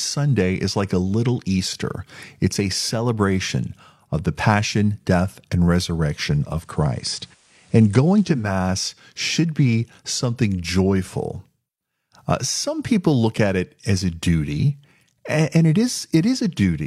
Sunday is like a little Easter, it's a celebration of the passion, death, and resurrection of Christ. And going to Mass should be something joyful. Uh, some people look at it as a duty, and it is, it is a duty